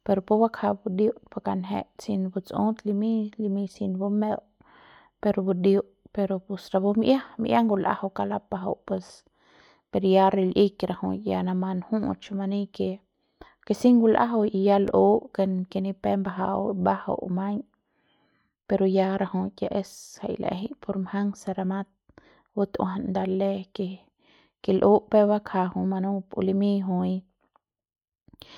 per pu bakja badeu pu kanjet sin butsu limiñ, limmiñ sin bumeu pero budiu pero pus rapu mi'ia mi'ia ngul'ajau kauk lapajau pus per ya re l'ik rajuik ya nama nju'u chumani ke ke si ngul'ajau y ya l'u ken ke ni pe bajau mbajau maiñ per ya rajuik ya es jai l'ejei por mjang se ramat butuajan nda le ke ke l'u peuk bakja jui manup o limiñ jui